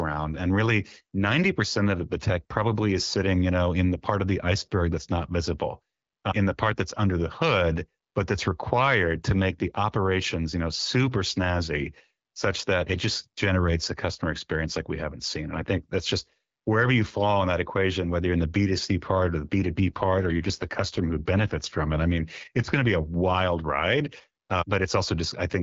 And really 90% of the tech probably is sitting, you know, in the part of the iceberg that's not visible, uh, in the part that's under the hood but that's required to make the operations, you know, super snazzy such that it just generates a customer experience like we haven't seen. And I think that's just wherever you fall in that equation, whether you're in the B2C part or the B2B part, or you're just the customer who benefits from it. I mean, it's going to be a wild ride, uh, but it's also just, I think,